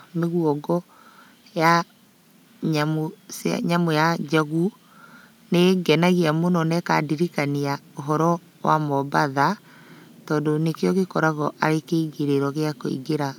mĩguongo ya nyamũ cia nyamũ ya njogu, nĩĩngenagia mũno na ĩkandirikania ũhoro wa Mombatha, tondũ nĩkĩo gĩkoragũo arĩ kĩingĩrĩro gĩa kũingĩra